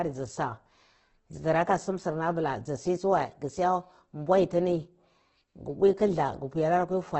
dzi dla dhu luka sum sil ni abula dzi si tsuye gu suwa mbwai tini gu puwi kilda gu pwi alar akwi fue